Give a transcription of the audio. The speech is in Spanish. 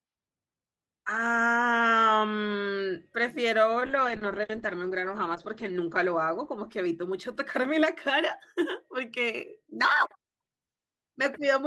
Ah, mm, prefiero lo de no reventarme un grano jamás porque nunca lo hago, como que evito mucho tocarme la cara, porque Me cuido